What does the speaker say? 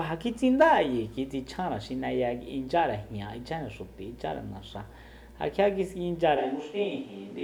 ja kitsindá ayi kitsichjanre xineya inchyare jña inchyare xuti inchyare naxa ja kjia inchyare ngu xtin ijin